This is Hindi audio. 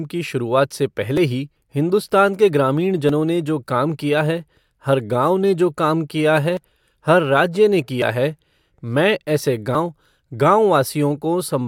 की शुरुवात से पहले ही हिंदुस्तान के ग्रामीणजनों ने जो काम किया है, हर गाँव ने जो काम किया है, हर राज्य ने किया है, मैं ऐसे गाँव, गाँव वासियों को